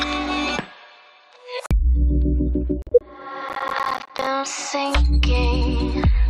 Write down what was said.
been sinking